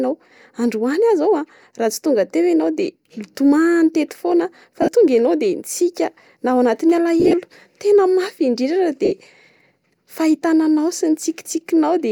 enao. Androany aho zao a, raha tsy tonga teo enao de nitomany teto foana aho. Fa tonga enao de nitsiky aho, na ao anatin'ny alahelo tena mafy indrindra ary dia ny fahitana anao sy ny tsikitsikinao de